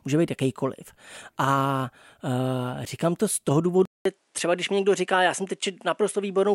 může být jakýkoliv. A uh, říkám to z toho důvodu, že třeba když mi někdo říká, já jsem teď četl naprosto výbornou